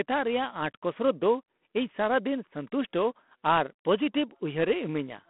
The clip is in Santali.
ᱥᱮᱛᱟᱜ ᱨᱮᱭᱟᱜ ᱟᱸᱴ ᱠᱚᱥᱨᱚᱛ ᱫᱚ ᱤᱧ ᱥᱟᱨᱟ ᱫᱤᱱ ᱥᱚᱱᱛᱩᱥᱴ ᱟᱨᱯᱚᱡᱤᱴᱤᱵᱷ ᱩᱭᱦᱟᱹᱨᱟ ᱤᱢᱟᱹᱧᱟ ᱾